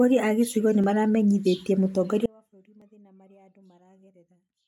a gĩcigo nĩmamenyithĩtie mũtongoria